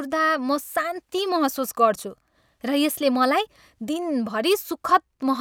उठ्दा म शान्ति महसुस गर्छु र यसले मलाई दिनभरि सुखद